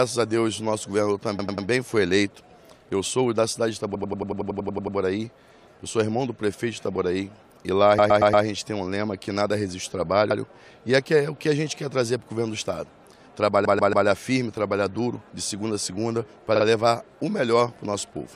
graças a Deus, nosso governador também foi eleito. Eu sou da cidade de Itaboraí, eu sou irmão do prefeito de Itaboraí, e lá a gente tem um lema que nada resiste ao trabalho, e que é o que a gente quer trazer para o governo do Estado. Trabalhar firme, trabalhar duro, de segunda a segunda, para levar o melhor para o nosso povo.